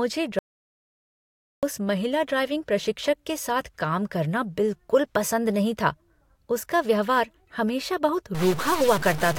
मुझे ड्राइविंग उस महिला ड्राइविंग प्रशिक्षक के साथ काम करना बिलकुल पसंद नहीं था। उसका व्यवहार हमेशा बहुत रूखा हुआ करता